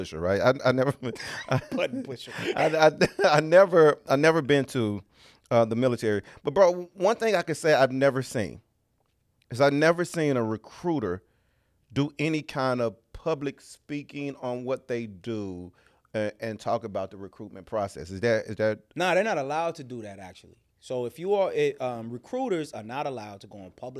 pusher, right? I, I never I, button pusher. I, I, I, never I never been to uh, the military, but bro, one thing I can say I've never seen is I've never seen a recruiter do any kind of public speaking on what they do and, uh, and talk about the recruitment process. Is that is that? No, nah, they're not allowed to do that actually. So if you are um, recruiters are not allowed to go on public